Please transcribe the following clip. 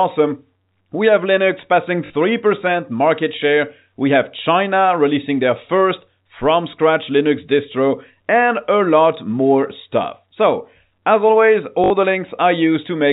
awesome. We have Linux passing 3% market share. We have China releasing their first from scratch Linux distro and a lot more stuff. So, as always, all the links I use to make